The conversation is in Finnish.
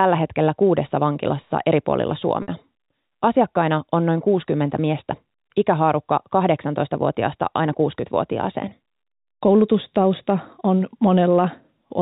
tällä hetkellä kuudessa vankilassa eri puolilla Suomea. Asiakkaina on noin 60 miestä, ikähaarukka 18-vuotiaasta aina 60-vuotiaaseen. Koulutustausta on monella